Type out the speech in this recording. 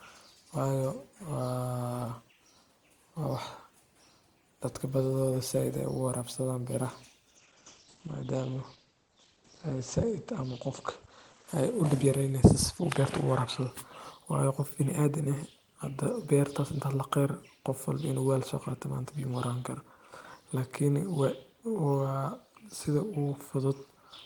Waayo waa waawax dadka badada Sayid ah u warabsadan birah maadaama ay Sayid ama qofka ay u dhab yaraynaysa si u bixi warabsan. Waayo qof inaad ine. Hadda beerta inta la qeer quffad inagoo wal soo qaatanaant biyo muraangar. Laakiin waa waa sida uu fudud